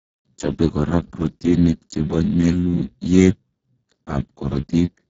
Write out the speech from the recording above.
Chobe koraa protinik chebo nywelyeet ab korotik